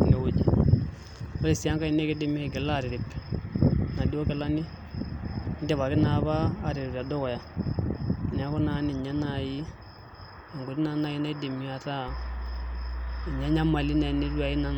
teniewoji. Wore sii enkae naa kidimi aigila aatirip inaduo kilani, nidipaki naa apa aatirip tedukuya. Neeku naa ninye naai, enkoitoi naa naai naidim ataa ninye enyamali tenitu eyai naa